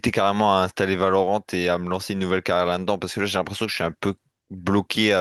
carrément à installer Valorant et à me lancer une nouvelle carrière là-dedans parce que là, j'ai l'impression que je suis un peu bloqué